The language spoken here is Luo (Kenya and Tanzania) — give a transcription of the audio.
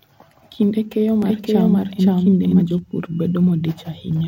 Kinde keyo mar cham en kinde ma jopur bedo modich ahinya.